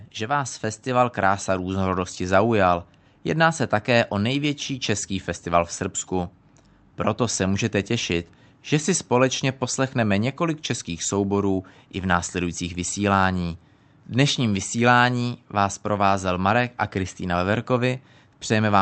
že vás festival Krása různorodosti zaujal. Jedná se také o největší český festival v Srbsku. Proto se můžete těšit, že si společně poslechneme několik českých souborů i v následujících vysílání. V dnešním vysílání vás provázel Marek a Kristýna Veverkovi. Přejeme vám